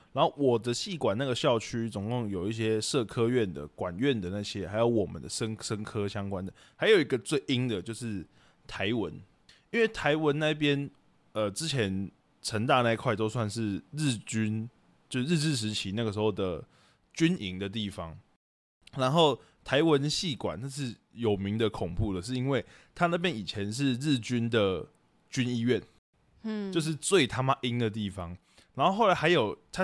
然后我的系管那个校区总共有一些社科院的、管院的那些，还有我们的生生科相关的，还有一个最阴的就是台文，因为台文那边呃，之前成大那块都算是日军就日治时期那个时候的军营的地方，然后台文系管那是有名的恐怖的，是因为他那边以前是日军的军医院。嗯，就是最他妈阴的地方。然后后来还有，他